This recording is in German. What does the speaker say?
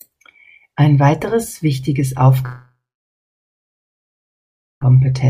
Ein weiteres wichtiges Aufgabenfeld Medienkompetenz.